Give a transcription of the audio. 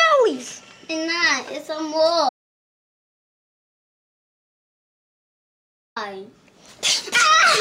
It's a mole. Why? Ah!